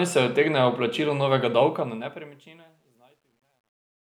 se utegnejo ob plačilu novega davka na nepremičnine znajti v neenakopravnem